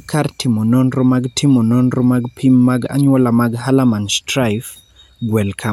kar timo nonro mag timo nonro mag pim mag anyuola mag Hallermann Streiff, gwel